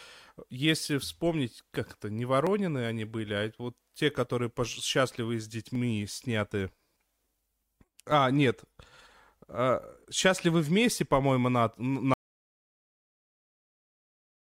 если вспомнить, как это, не Воронины они были, а вот те, которые счастливы с детьми сняты. А, нет, а, «Счастливы вместе», по-моему, на, наша